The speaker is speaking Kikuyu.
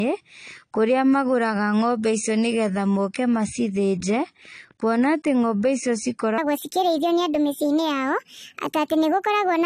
kũrĩa magũraga ng'ombe icio nĩgeta moke macithĩnje, kuona atĩ ng'ombe icio cikoragwo cikĩrĩithwo nĩ andũ mĩciĩinĩ yao, ta tĩ nĩgũkoragwo